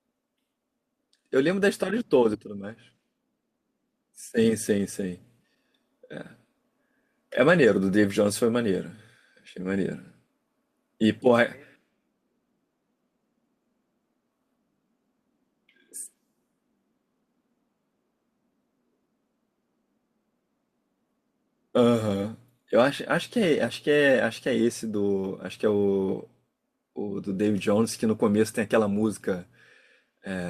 Eu lembro da história de todos, tudo mais. Sim, sim, sim. É maneiro, do David Jones foi maneiro. Achei maneiro. E, porra, Aham. Eu acho, acho que é, acho que é, acho que é esse do, acho que é o, o do David Jones que no começo tem aquela música.